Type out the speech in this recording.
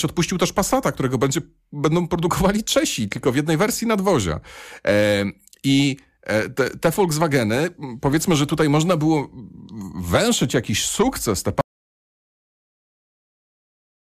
odpuścił też Passata, którego będzie, będą produkowali Czesi, tylko w jednej wersji nadwozia. E, I e, te, te Volkswageny, powiedzmy, że tutaj można było węszyć jakiś sukces te parę